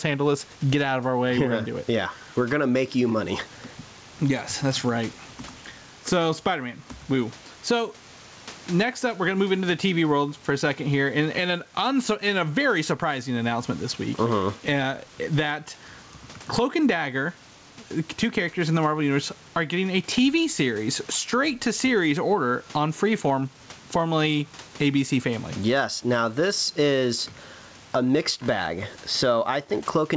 handle this. Get out of our way. We're gonna do it. Yeah, we're gonna make you money. Yes, that's right. So Spider Man, woo. So next up, we're gonna move into the TV world for a second here, and and an unso in a very surprising announcement this week uh-huh. uh, that Cloak and Dagger two characters in the Marvel Universe are getting a TV series, straight to series order on Freeform, formerly ABC Family. Yes. Now, this is a mixed bag. So I think Cloak